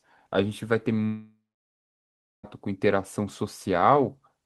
a gente vai ter com interação social,